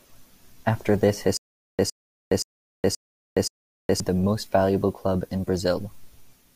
After this historical the most valuable club in Brazil.